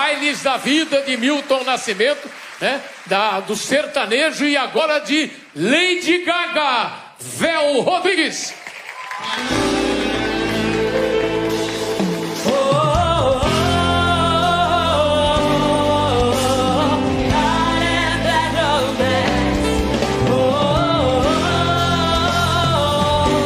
bailes da vida de Milton Nascimento, né? Da, do sertanejo e agora de Lady Gaga, Véu Rodrigues.